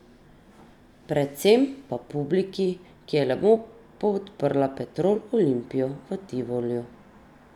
Predvsem pa publiki, ki je lepo podprla Petrol Olimpijo v Tivoliju.